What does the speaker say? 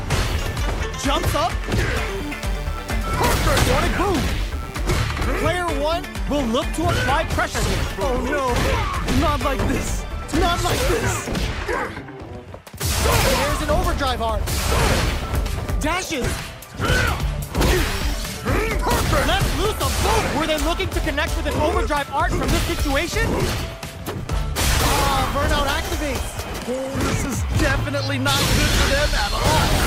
Jumps up. Sonic boom. Player 1 will look to apply pressure Oh no, not like this. Not like this. There's an overdrive art. Dashes lose them. Were they looking to connect with an overdrive art from this situation? Ah, oh, Burnout activates. Oh, this is definitely not good for them at all.